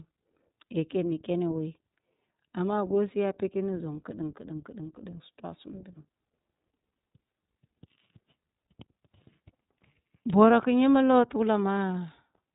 ya ken ni kene who yi, amna a gabo suya pyag ni zongho keden kaden suya ni zongho kaden kaden kaden kaden kaden su twasum bugu. Borah ki nyinbam logh hglam ma